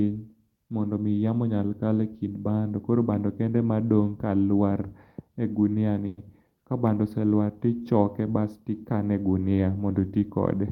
mondo mi yamo nyal kalo ekind bando, koro bando kende ema dong' kaluar e oguniani. Kabando oseluar to ichoke to ikano e oguniani mondo oti kode.